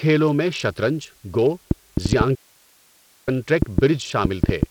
کھیلوں میں شطرنج، گو، ژیانگکی کنٹریکٹ برج شامل تھے۔